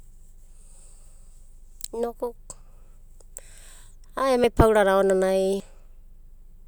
Inoku a'a emai paura aonanai